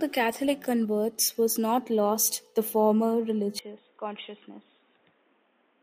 the Catholic converts was not lost the former religious consciousness.